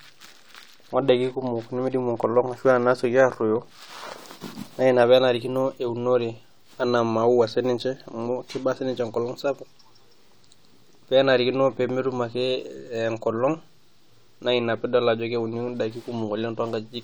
ooh n'daikin kumuk nemeidimu enkolong ashua naasioki arruoyo ,naa ina pee enarikino eunore enaa maua sii ninche amu kiba sii ninche enkolong sapuk, kenarino pee metum ake eeh enkolong, naa ina piidol ajo keuni n'daikin kumok oleng too nkajijik